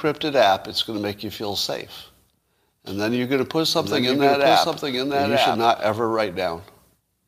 encrypted app, it's going to make you feel safe. And then you're going to put something in that app that you should not ever write down.